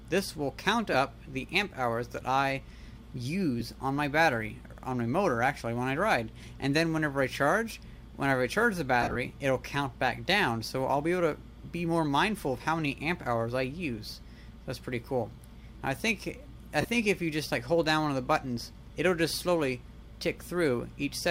This will count up the amp hours that I use on my battery, on my motor actually, when I ride. And then whenever I charge, whenever I charge the battery, it'll count back down. So I'll be able to be more mindful of how many amp hours I use. That's pretty cool. I think I think if you just like hold down one of the buttons, it'll just slowly tick through each